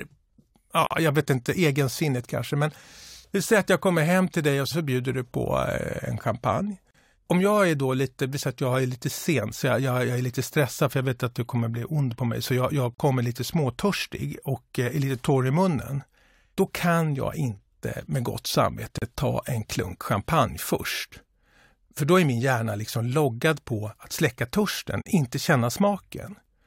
ja, jag vet inte, egensinnet kanske, men vi säger att jag kommer hem till dig och så bjuder du på eh, en champagne. Om jag är då lite, vi säger att jag är lite sen, så jag, jag, jag, är lite stressad för jag vet att du kommer bli ond på mig, så jag, jag kommer lite småtörstig och eh, är lite torr i munnen. Då kan jag inte med gott samvete ta en klunk champagne först. För då är min hjärna liksom loggad på att släcka törsten, inte känna smaken.